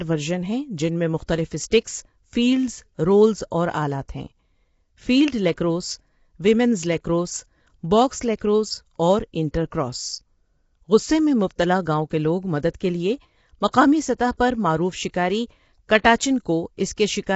version ہیں جن میں مختلف اسٹکس، فیلڈز، رولز اور آلات ہیں field lacrosse, women's lacrosse, box lacrosse اور انٹرکراس غصے میں مبتلا گاوٴں کے لوگ مدد کے لیے مقامی سطح پر معروف شکاری کٹاچن کو اس کے